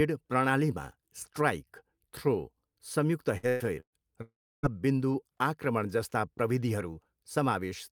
प्रणालीमा strike, throw, संयुक्त हेरफेर, दबाब बिन्दु आक्रमण जस्ता प्रविधिहरू समावेश